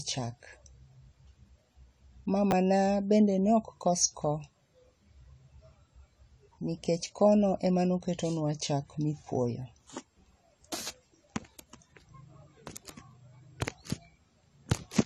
chak mama na bende ne ok kos ko nikech ko no ema ne i ketonwa chak ma i puoyo.